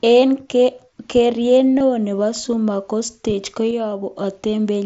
Eng keeret neo nebo Zuma kostoge koyobu otebe